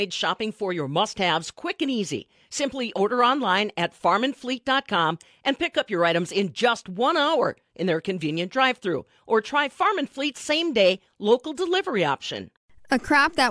made shopping for your must-haves quick and easy. Simply order online at farmandfleet.com and pick up your items in just 1 hour in their convenient drive-through or try Farm and Fleet same-day local delivery option. A crop that